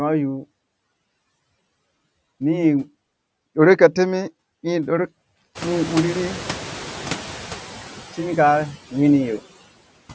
nywa yuu mii ɗoore ka teemee mii ɗor mii uriri shimi ka nwini yoo